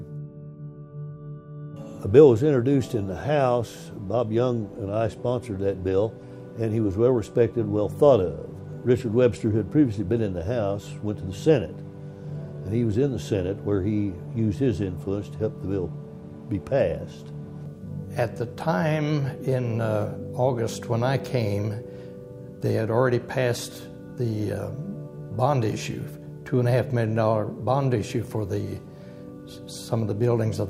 A bill was introduced in the House. Bob Young and I sponsored that bill, and he was well respected, well thought of. Richard Webster, who had previously been in the House, went to the Senate. And he was in the Senate where he used his influence to help the bill be passed. At the time in uh, August when I came, they had already passed the uh, bond issue, two and a half million dollar bond issue for the some of the buildings of